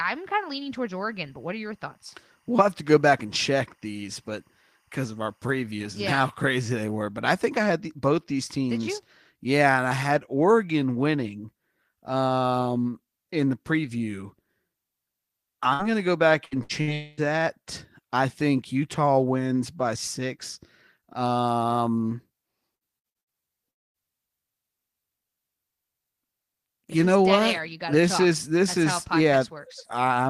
I'm kind of leaning towards Oregon. But what are your thoughts? We'll have to go back and check these, but because of our previews and how crazy they were. But I think I had the, both these teams. Yeah, and I had Oregon winning um, in the preview. I'm gonna go back and change that. I think Utah wins by six um, This you know what? You this talk. is this That's is yeah. Works. I'm